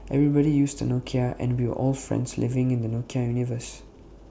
everybody used A Nokia and we were all friends living in the Nokia universe